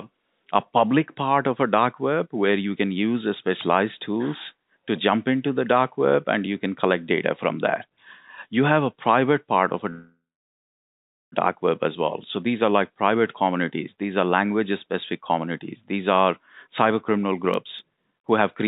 a public part of a dark web where you can use specialized tools to jump into the dark web and you can collect data from there. You have a private part of a dark web as well. So these are like private communities. These are language specific communities. These are cyber criminal groups who have